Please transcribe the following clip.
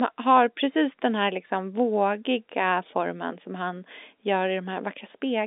har precis den här liksom vågiga formen som han gör i de här vackra speglarna